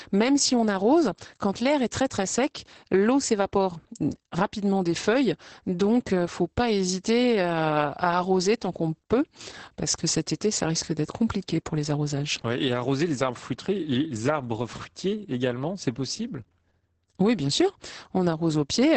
même si on arrose, quand l'air est très très sec, l'eau s'évapore rapidement des feuilles, donc euh, faut pas hésiter euh, à, arroser tant qu'on peut, parce que cet été ça risque d'être compliqué pour les arrosages. et arroser les arbres fruitiers, les arbres fruitiers également, c'est possible oui, bien sûr. On arrose au pied,